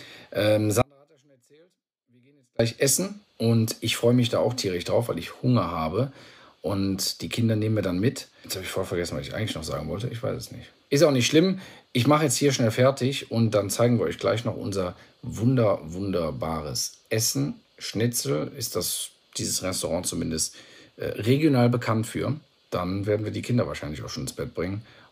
Ähm, Sandra gleich essen und ich freue mich da auch tierisch drauf, weil ich Hunger habe. Und die Kinder nehmen wir dann mit. Jetzt habe ich voll vergessen, was ich eigentlich noch sagen wollte. Ich weiß es nicht. Ist auch nicht schlimm. Ich mache jetzt hier schnell fertig und dann zeigen wir euch gleich noch unser wunder, wunderbares Essen. Schnitzel ist das, dieses Restaurant zumindest äh, regional bekannt für. Dann werden wir die Kinder wahrscheinlich auch schon ins Bett bringen.